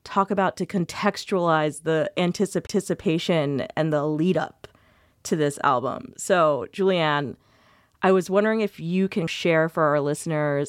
talk about to contextualize the anticipation and the lead up to this album. So, Julianne, I was wondering if you can share for our listeners